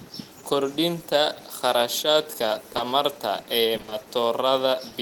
Kordhinta kharashka tamarta ee matoorada